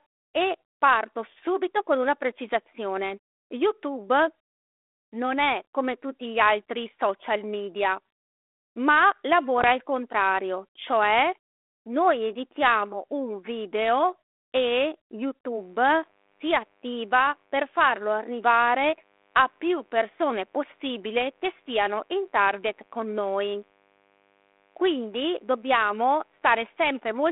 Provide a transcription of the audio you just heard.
e parto subito con una precisazione. YouTube non è come tutti gli altri social media, ma lavora al contrario, cioè noi editiamo un video e YouTube si attiva per farlo arrivare a più persone possibile che siano in target con noi. Quindi dobbiamo stare sempre molto